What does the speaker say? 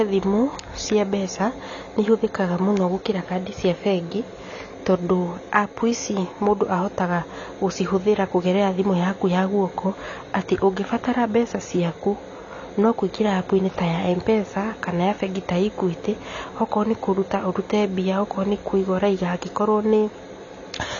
thimũ, cia mbeca, nĩ ihothĩkaga mũno gũkĩra kandi cia bengi, tondũ Apu ici mũndũ ahotaga gũcihũthĩra kũgerera thimũ yaku ya guoko, atĩ ũngĩbatara mbeca ciaku, no kũingĩra Apu-inĩ ya M-pesa, kana ya bengi ta ya Equity, okoo nĩ kũruta ũrute mbia, okoo nĩ kũiga ũraiga, angĩkorwo nĩ